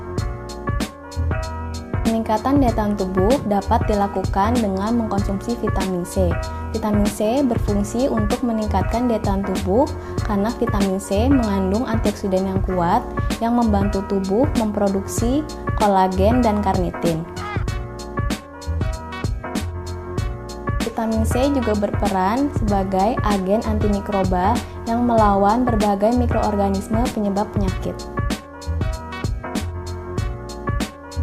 Peningkatan daya tahan tubuh dapat dilakukan dengan mengkonsumsi vitamin C. Vitamin C berfungsi untuk meningkatkan daya tahan tubuh karena vitamin C mengandung antioksidan yang kuat yang membantu tubuh memproduksi kolagen dan karnitin. Vitamin C juga berperan sebagai agen antimikroba yang melawan berbagai mikroorganisme penyebab penyakit.